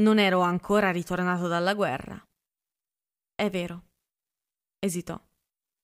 Non ero ancora ritornato dalla guerra. È vero. Esitò.